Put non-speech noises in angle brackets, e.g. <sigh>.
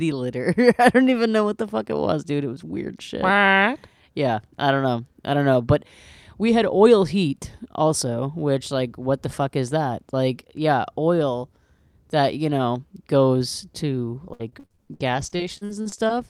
litter. <laughs> I don't even know what the fuck it was, dude. It was weird shit. What? Yeah, I don't know. I don't know, but we had oil heat also, which like what the fuck is that? Like, yeah, oil that, you know, goes to like gas stations and stuff.